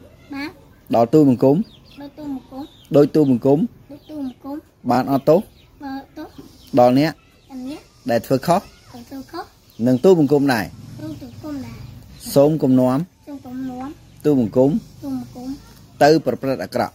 បាបដល់ទូមង្គមដល់ទូមង្គមដោយទូមង្គមដោយទូមង្គមបានអត់ទោសដល់អ្នកដែលធ្វើខុសនឹងទូបង្គំដែរសូមគំនុំទូបង្គំទៅប្រព្រឹត្តអាក្រក់